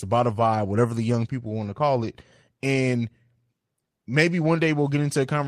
about a vibe, whatever the young people want to call it. And maybe one day we'll get into a